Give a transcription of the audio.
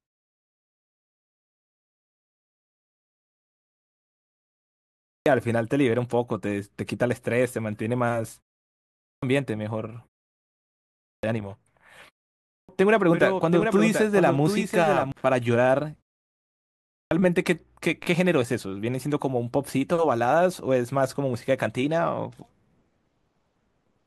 al final te libera un poco, te, te quita el estrés, te mantiene más, ambiente, mejor de ánimo. tengo una pregunta. Cuando tú dices de la música para llorar, generalmente, ¿qué, qué, qué género es eso? ¿Viene siendo como un popcito o baladas o es más como música de cantina? o-